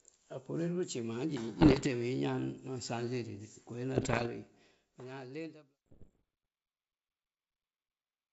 Á purir pëcí ma njí njí neţe wín ñaan nansansiri kowí naţáal wí. Bañaan leenţa bëlabaţa dika wëtanul